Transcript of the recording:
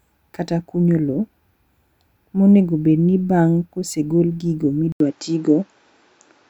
kata kunyo lo monegobedni bang' kosegol gigo midwatigo